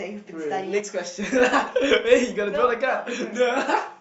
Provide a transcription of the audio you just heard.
wait next question wait you gotta draw the card no